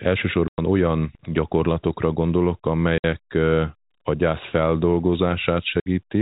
Elsősorban olyan gyakorlatokra gondolok, amelyek a gyász feldolgozását segítik,